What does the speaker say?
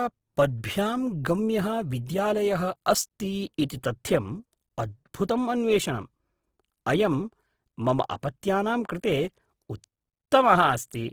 पद्भ्यां गम्यः विद्यालयः अस्ति इति तथ्यम् अद्भुतम् अन्वेषणम्, अयं मम अपत्यानां कृते उत्तमः अस्ति